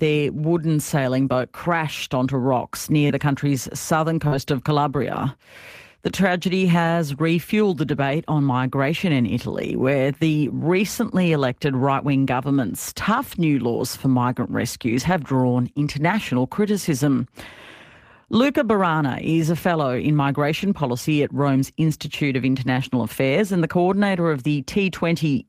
their wooden sailing boat crashed onto rocks near the country's southern coast of Calabria. The tragedy has refueled the debate on migration in Italy, where the recently elected right wing government's tough new laws for migrant rescues have drawn international criticism. Luca Barana is a fellow in migration policy at Rome's Institute of International Affairs and the coordinator of the T20